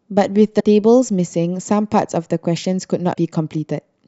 but with the tables missing some parts of the questions could not be completed